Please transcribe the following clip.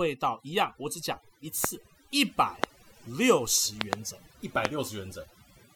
会到一样，我只讲一次，一百。六十元整，一百六十元整，